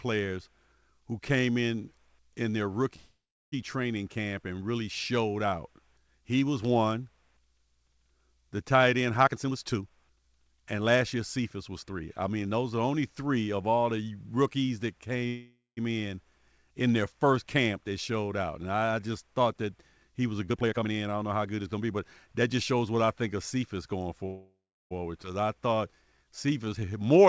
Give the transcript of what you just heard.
players who came in in their rookie training camp and really showed out. He was one. The tight end Hockenson was two. And last year Cephus was three. I mean, those are only three of all the rookies that came in in their first camp that showed out. And I just thought that he was a good player coming in. I don't know how good it's gonna be, but that just shows what I think of Cephus going forward because I thought – Cephus more